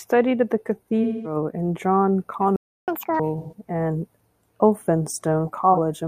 studied at The Cathedral and John Connon School and Elphinstone College in